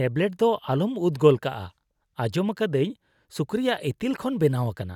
Tablet ᱫᱚ ᱟᱞᱚᱢ ᱩᱫxᱜᱚᱞ ᱠᱟᱜᱼᱟ ᱾ ᱟᱸᱡᱚᱢ ᱟᱠᱟᱫᱟᱹᱧ ᱥᱩᱠᱨᱤ-ᱟᱜ ᱤᱛᱤᱞ ᱠᱷᱚᱱ ᱵᱮᱱᱟᱣ ᱟᱠᱟᱱᱟ